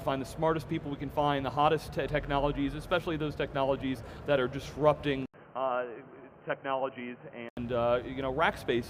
find the smartest people we can find, the hottest te technologies, especially those technologies that are disrupting uh, technologies. And uh, you know, Rackspace,